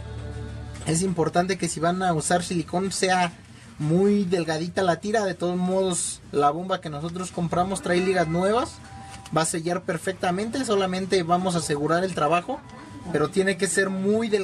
es importante que si van a usar silicón sea muy delgadita la tira. De todos modos, la bomba que nosotros compramos trae ligas nuevas. Va a sellar perfectamente, solamente vamos a asegurar el trabajo. Pero tiene que ser muy